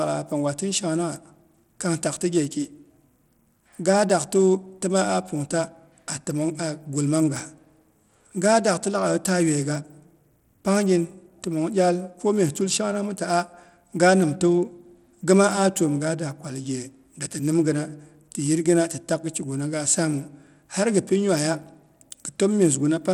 laghai, pangwa tin shangnangha, kang tati gyeki. Ga daktiwu tima ah pungta a təmong a gul manga. Ga dakti laghaiyu tah yhai ga. Pangnyin təmong iyal ko mye tul ni shangnang mi ti 'a ga nimtiwu, ghima ah twomga daa kwal ghe dati nimgɨna tɨ yirgɨna ti takgɨkiguna ga saamu har gɨ pi nyuaiya gɨ təm myesguna ga